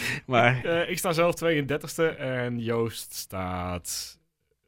maar... Eh, ik sta zelf 32e en Joost staat